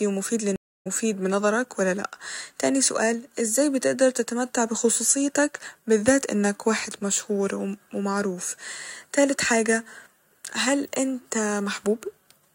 ومفيد للناس ومفيد بنظرك ولا لا ، تاني سؤال ازاي بتقدر تتمتع بخصوصيتك بالذات انك واحد مشهور وم- و معروف ، تالت حاجة هل انت محبوب ؟